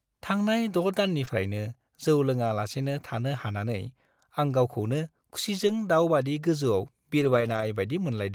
थांनाय 6 दाननिफ्रायनो जौ लोङा लासेनो थानो हानानै आं गावखौनो खुसिजों दाव बादि गोजौआव बिरबायनाय बादि मोनलायदों।